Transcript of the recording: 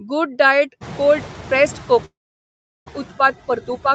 good diet cold pressed coconut उत्पाद परतुवपाक